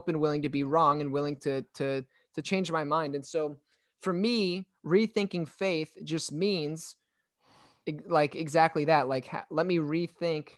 open, willing to be wrong and willing to to to change my mind. And so, for me, rethinking faith just means like exactly that. Like, ha- let me rethink